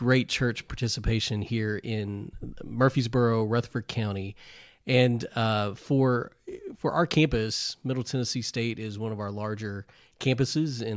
great church participation here in Murfreesboro, Rutherford County, and uh, for for our campus, Middle Tennessee State is one of our larger campuses in